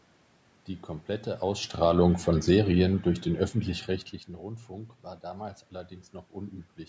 Die komplette Ausstrahlung von Serien durch den öffentlich-rechtlichen Rundfunk war damals allerdings noch unüblich.